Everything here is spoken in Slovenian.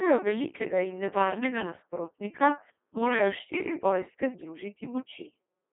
velikega in nevarnega nasprotnika, morajo štiri vojske združiti moči.